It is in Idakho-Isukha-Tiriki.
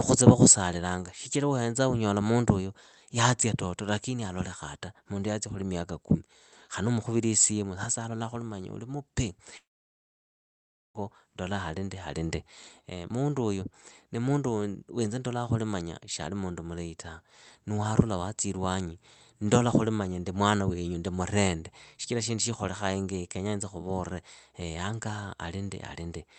khutsee neekhusalilanga shichira uhenza ulola munduyu yatsia lakini alolekhaa ta, mundu yatsia khuli myaka kumi. khali nuumukhuvira isimu sasa alolaa khuli uli mupi, hango ndola hali ndi hali ndi. Munduyu ni wiinze ndola khuli shiali mulahi tawe. Ni warula watsia ilwanyi, ndola khuli manya ndi mwana wenyu ndi murende. Shichira shindu shiikholekha kenyaa inze khuvole hangoaa hali ndi hali ndi.